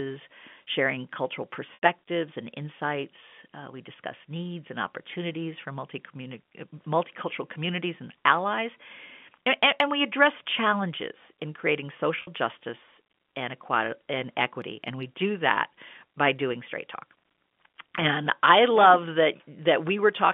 sharing cultural perspectives and insights. Uh, we discuss needs and opportunities for multicultural communities and allies. And, and, we address challenges in creating social justice and, and equity. And we do that by doing straight talk. And I love that that we were talking